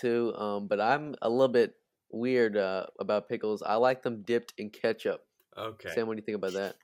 too, um, but I'm a little bit weird uh, about pickles. I like them dipped in ketchup. Okay. Sam, what do you think about